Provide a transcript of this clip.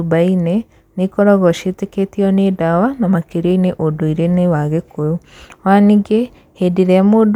mũarubaine nĩĩkoragwo cĩĩtĩkĩtĩo nĩ ndawa na makĩrĩa-inĩ ũndũire inĩ wa gĩkũyũ. Ona ningĩ hĩndĩ ĩrĩa mũndũ